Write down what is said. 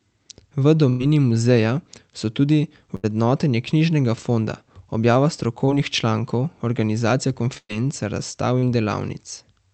V domeni muzeja so tudi vrednotenje knjižnega fonda, objava strokovnih člankov, organizacija konferenc, razstav in delavnic.